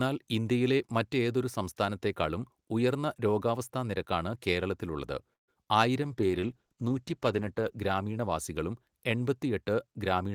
എന്നാൽ ഇന്ത്യയിലെ മറ്റേതൊരു സംസ്ഥാനത്തേക്കാളും ഉയർന്ന രോഗാവസ്ഥാനിരക്കാണ് കേരളത്തിലുള്ളത്, ആയിരം പേരിൽ 118 ഗ്രാമീണവാസികളും 88